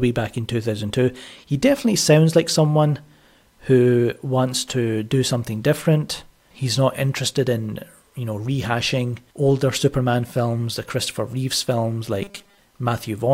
way back in 2002. He definitely sounds like someone who wants to do something different. He's not interested in, you know, rehashing older Superman films, the Christopher Reeves films like Matthew Vaughn